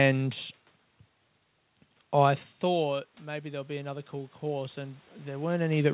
I thought maybe there'll be another cool course, and there weren't any that